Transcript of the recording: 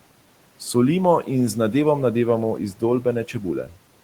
Solimo in z nadevom nadevamo izdolbene čebule.